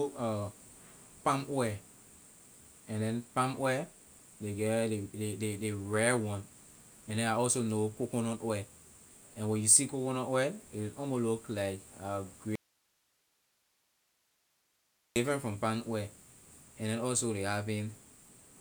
palm oil and then palm oil ley get ley ley red one and then I also know coconut oil and when you see coconut oil a almost look like gray different from palm oil and also ley having